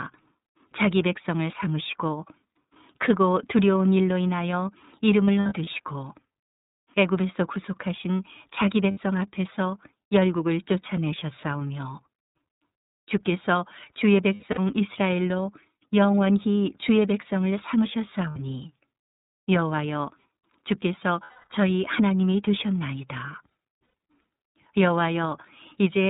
자기 백성을 삼으시고 크고 두려운 일로 인하여 이름을 얻으시고 애굽에서 구속하신 자기 백성 앞에서 열국을 쫓아내셨사오며 주께서 주의 백성 이스라엘로 영원히 주의 백성을 삼으셨사오니 여호와여 주께서 저희 하나님이 되셨나이다. 여호와여 이제